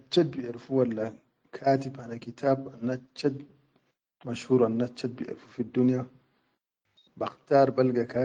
chat biʼerfu walla katib hana kitab annas chat mashura annas chat biʼerfu fiddunya bakhtar balga